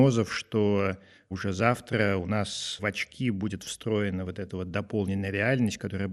что уже завтра у нас в очки будет встроена вот эта вот дополненная реальность, которая